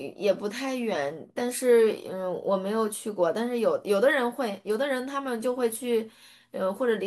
也不太远，但是嗯，我没有去过，但是有有的人会，有的人他们就会去，呃，或者离